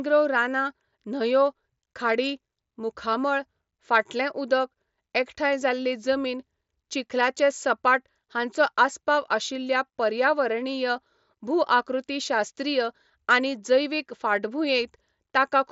रानां, न्हंयो, खाडी, मुखामळ, फाटलें उदक, एकठांय जाल्ली जमीन, चिखलाचे सपाट हांचो आस्पाव आशिल्ल्या पर्यावरणीय, भूआकृतीशास्त्रीय आनी जैविक फाटभूंयेंत ताका